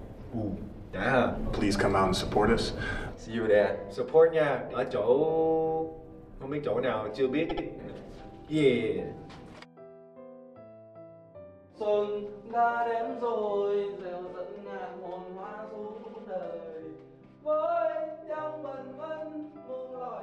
Uh. Yeah. Dạ. Please come out and support us. See you there. Support nha. Ở chỗ không biết chỗ nào chưa biết. Yeah. Xuân đã đến rồi, dèo dẫn ngàn hồn hoa xuống đời với trong bình minh buông lòng